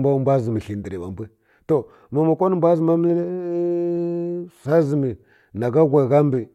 mbw zəm hi ndari ba mbw to maimako ni mbw zəma wsa zəmi ka whai gha msi